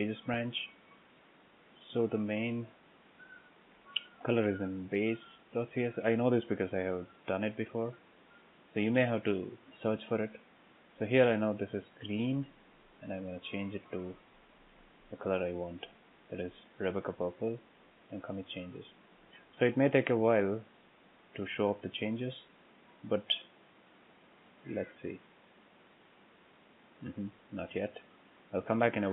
pages branch so the main colorism base.css I know this because I have done it before so you may have to search for it so here I know this is green and I'm going to change it to the color I want that is Rebecca purple and commit changes so it may take a while to show up the changes but let's see mm -hmm, not yet I'll come back in a